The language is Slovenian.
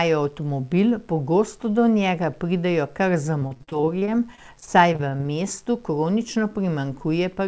avtomobil, pogosto do njega pridejo kar z motorjem, saj v mestu kronično primanjkuje